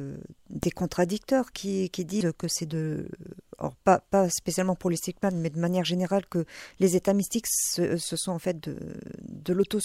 des contradicteurs qui, qui disent que c'est de... Or, pas, pas, spécialement pour les stigmates, mais de manière générale que les états mystiques, ce, sont en fait de, de